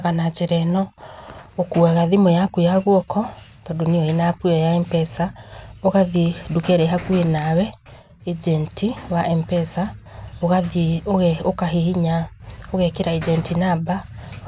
na njĩra ĩno. Ũkuaga thimũ yaku ya guoko, tondũ nĩyo ĩna appu iyo ya MPESA, ũgathiĩ nduka ĩrĩa ĩ hakuhĩ nawe, ĩgenti wa MPESA, ũgathiĩ ũkahihinya ũgekĩra agent number,